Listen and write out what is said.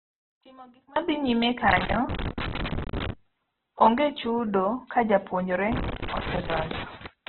Timo gik madhi nyime kanyo onge chudo ka japuonjre osee donjo.